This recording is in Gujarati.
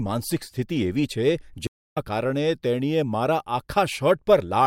માનસિક સ્થિતિ એવી છે કારણે તેણીએ મારા આખા શર્ટ પર લાળ